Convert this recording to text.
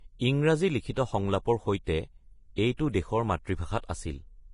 ইংৰাজী লিখিত সংলাপৰ সৈতে এইটো দেশৰ মাতৃভাষাত আছিল।